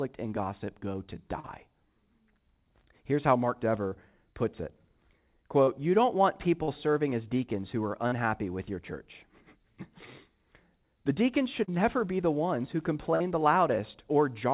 and gossip go to die. Here's how Mark Dever puts it quote, You don't want people serving as deacons who are unhappy with your church. the deacons should never be the ones who complain the loudest or jar